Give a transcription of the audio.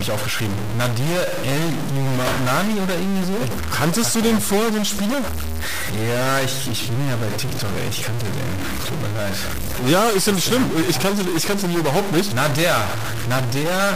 aufgeschrieben. Nadir El Yumanani oder irgendwie so. Äh, kanntest du den vorher, den Spieler? Ja, ich, ich bin ja bei TikTok, ey. Ich kannte den. Tut mir leid. Ja, ist ja nicht schlimm. Ich kannte, ich kannte den überhaupt nicht. Nader. Nader